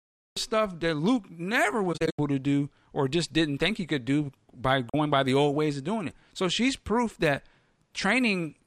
this stuff that Luke never was able to do or just didn't think he could do by going by the old ways of doing it. So she's proof that training